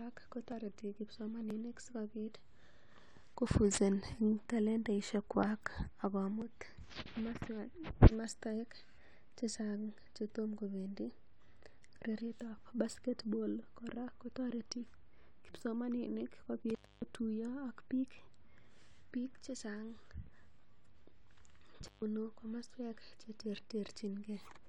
kotoreti kipsomaninik sikobit ko en talentaishekwak ak komut komoswek che chang che tom kobendi. Urerietab basket ball kora kotoreti kipsomaninik kotuiyo ak biik che bune komoswek che terter.